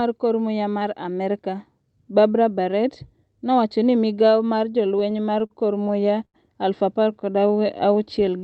mar kor muya mar Amerka, Barbara Barrett, nowachoni migao mar jolweny mar kor muya 16,000